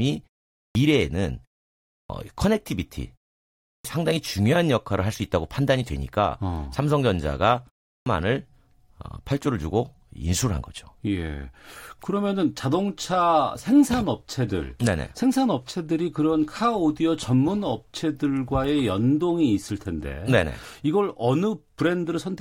미래에는 어, 커넥티비티에 상당히 중요한 역할을 할 수 있다고 판단이 되니까 어. 삼성전자가 하만을 어, 8조를 주고 인수를 한 거죠. 예. 그러면은 자동차 생산 업체들, 네네. 생산 업체들이 그런 카 오디오 전문 업체들과의 연동이 있을 텐데, 네네. 이걸 어느 브랜드를